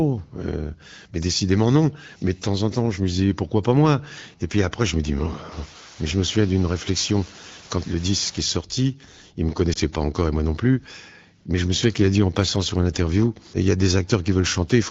euh, mais décidément non. Mais de temps en temps, je me dis pourquoi pas moi Et puis après, je me dis, oh. mais je me souviens d'une réflexion quand le disque est sorti, il me connaissait pas encore et moi non plus. Mais je me souviens qu'il a dit en passant sur une interview, il y a des acteurs qui veulent chanter, il